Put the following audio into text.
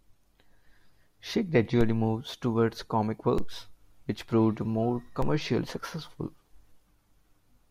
She gradually moved towards comic works, which proved more commercially successful.